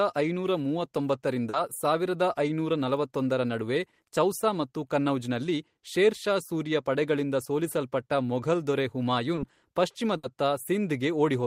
ಐನೂರ ಮೂವತ್ತೊಂಬತ್ತರಿಂದ ಸಾವಿರದ ಐನೂರ ನಲವತ್ತೊಂದರ ನಡುವೆ ಚೌಸಾ ಮತ್ತು ಕನ್ನೌಜ್ ನಲ್ಲಿ ಶೇರ್ ಶಾ ಸೂರಿಯ ಪಡೆಗಳಿಂದ ಸೋಲಿಸಲ್ಪಟ್ಟ ಮೊಘಲ್ ದೊರೆ ಹುಮಾಯೂನ್, ಪಶ್ಚಿಮದತ್ತ ಸಿಂಧ್ ಗೆ